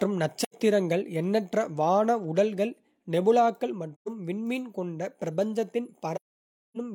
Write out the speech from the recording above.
நட்சத்திரங்கள் எண்ணற்ற வான உடல்கள், நெபுலாக்கள் மற்றும் விண்மீன்கள் கொண்ட பிரபஞ்சத்தின் பரந்த, மின்னும்